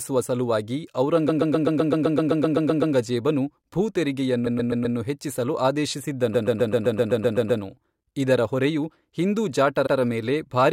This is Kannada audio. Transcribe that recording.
ಸಲುವಾಗಿ, ಔರಂಗಜೇಬನು ಭೂ ತೆರಿಗೆಯನ್ನು ಹೆಚ್ಚಿಸಲು ಆದೇಶಿಸಿದ್ದನು, ಇದರ ಹೊರೆಯು ಹಿಂದೂ ಜಾಟರ ಮೇಲೆ